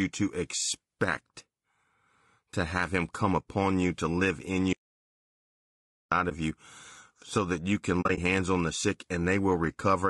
to expect to have him come upon you, to live in you, inside of you so that you can lay hands on the sick and they will recover